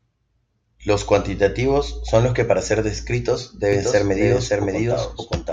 Los cuantitativos son los que, para ser descritos, deben ser medidos o contados.